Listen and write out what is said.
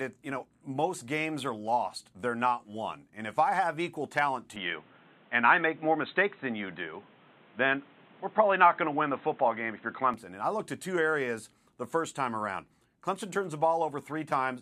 it, you know, most games are lost. They're not won. And if I have equal talent to you and I make more mistakes than you do, then we're probably not going to win the football game if you're Clemson. And I looked at two areas the first time around. Clemson turns the ball over three times,